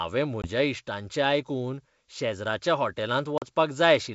हांवें म्हज्या इश्टांचें आयकून शेजराच्या होटॅलांत वचपाक जाय आशिल्लें.